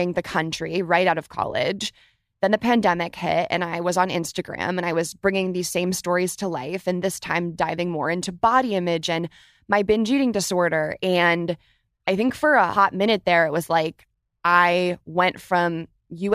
the country right out of college. Then the pandemic hit and I was on Instagram and I was bringing these same stories to life and this time diving more into body image and my binge eating disorder and I think for a hot minute there it was like I went from